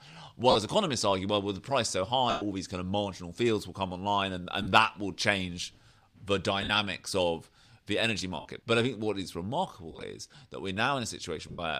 While as economists argue, well, with the price so high, all these kind of marginal fields will come online, and, and that will change the dynamics of the energy market. But I think what is remarkable is that we're now in a situation where